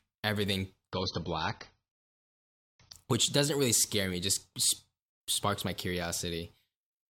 everything goes to black, which doesn't really scare me. It just sp- sparks my curiosity.